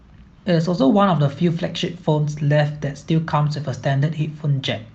it is also one of the few flagship phones left that still comes with a standard headphone jack